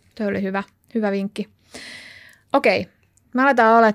Tuo oli hyvä, hyvä vinkki. Okei, me aletaan olla